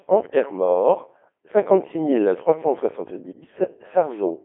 Hent er Mor, cinquante-six mille trois cent soixante-dix Sarzeau